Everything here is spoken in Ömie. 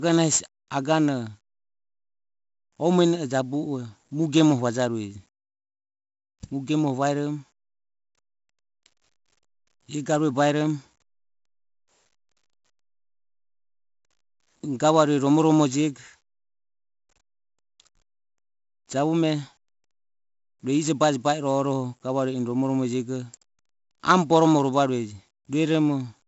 magona rehesirire aganoho o gagovarueje mueno e hu o mue gemoho vajarueje mue gemoho vaeromo ie garue bairomo gavarue romoromorejego jabume rue ijobaje ba i rohe oroho gavarueje eni romoromejego amo boromore rovarueje rueromo